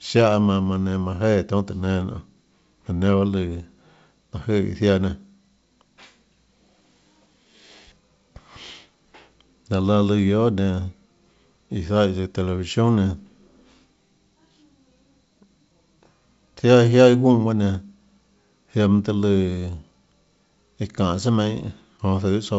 ziáhã manã manã nenã manã jéã tionhâ tùhå nénâ nionê laã nenã bahâ lùã láhå jøè iã ziaã nenã laã laã lùã guiohà nenã iã zaíhã televisión nenã jiáâ jiáâ iâ guúnã baâ nenã ziaã mønâ tøhê lùã iã çanê tsùà meinhâ jonå zøê tsouã